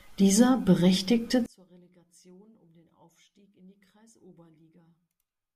Dieser berechtigte zur Relegation um den Aufstieg in die Kreisoberliga.